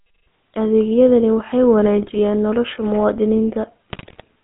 Adeegyadani waxay wanaajiyaan nolosha muwaadiniinta.